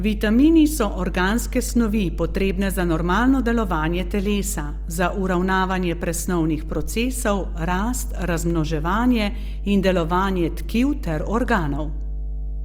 Vitamini so organske snovi, potrebne za normalno delovanje telesa, za uravnavanje presnovnih procesov, rast, razmnoževanje in delovanje tkiv ter organov.